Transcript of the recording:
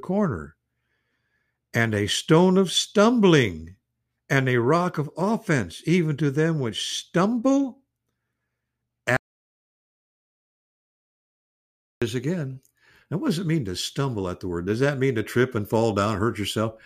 corner and a stone of stumbling and a rock of offense, even to them which stumble at is again. Now, what does it mean to stumble at the word? Does that mean to trip and fall down, hurt yourself?